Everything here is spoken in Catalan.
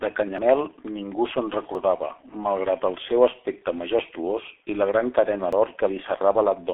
De Canyamel ningú se'n recordava, malgrat el seu aspecte majestuós i la gran cadena d'or que li serrava